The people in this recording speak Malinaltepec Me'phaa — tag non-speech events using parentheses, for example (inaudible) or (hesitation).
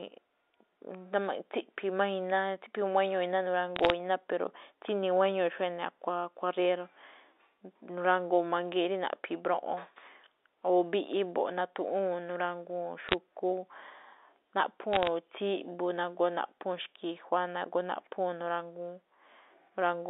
(hesitation) tsíꞌphi̱i̱ máꞌ iná, tsíꞌphi̱i̱ guéño iná nurangoo̱ iná pero, tsíni̱i̱ guéño xo ene̱ a̱kuáan, a̱kuáan riéro̱. (noise) nurangoo̱ mangii̱n rí naꞌphi̱i̱ mbroꞌon, (noise) o mbiꞌi mbo̱ꞌ, na̱tu̱ꞌúu̱n nuranguu̱n xu̱kú, naꞌphuu̱n tsíꞌbu, nagoo naꞌphuu̱n xki̱jua̱á, na̱goo naꞌphuu̱n ruranguu̱n